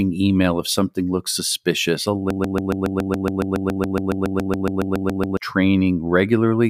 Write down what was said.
email if something looks suspicious, a link training regularly